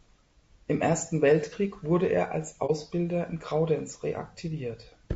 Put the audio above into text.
Im Ersten Weltkrieg wurde er als Ausbilder in Graudenz reaktiviert.